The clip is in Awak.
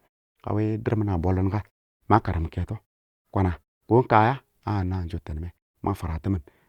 mɔ dɪrr mɪn a bɔllin ka ma karim kɛtɔ kana ma fwaratimin